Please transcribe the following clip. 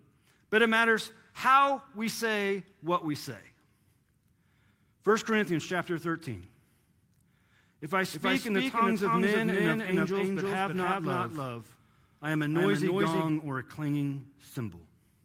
but it matters how we say what we say. 1 Corinthians chapter 13. If I speak in the tongues of men and of angels, but have not love, I am a noisy gong or a clanging cymbal.